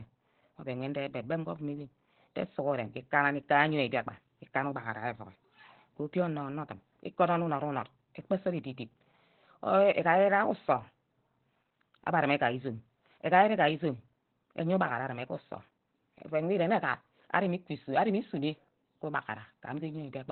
mme oven nde ebe-beb ke ovum gor nte sughuren ana-ikana ayo biakpan, ukanna ubaghara ke euuro, obinor nne odum kube onor unord unord ekpe nsort editdit agard ure usor abbe areme gai izome, egard ere gai izome eyeah udaghara areme ke usor, oven wor irene agad ari mme iku sunor, ari-mme isunor ke ubaghara ga yene biakpan,